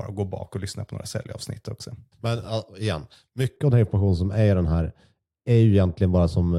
bara att gå bak och lyssna på några säljavsnitt också. men igen, mycket av den information som är i den här är ju egentligen bara som,